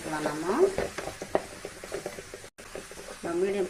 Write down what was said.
சேர்த்துக்கலாம் நம்ம நான் மீடியம்